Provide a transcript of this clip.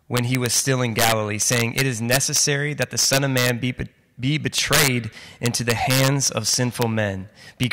when he was still in Galilee, saying, It is necessary that the Son of Man be, be betrayed into the hands of sinful men, be